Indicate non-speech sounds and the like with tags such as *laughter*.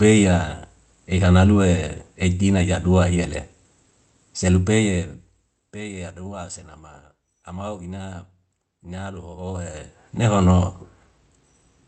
beya eha nalue ek tina yaklua hiale selu peye, peye adua senama amau ina nalo hoho *hesitation* ne hono.